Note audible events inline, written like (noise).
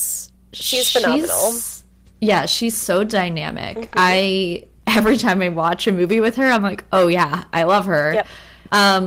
is she's phenomenal. She's, yeah, she's so dynamic. Mm-hmm. I (laughs) every time I watch a movie with her, I'm like, oh yeah, I love her. Yep. Um,